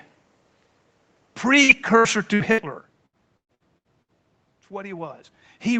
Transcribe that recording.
precursor to Hitler. It's what he was. He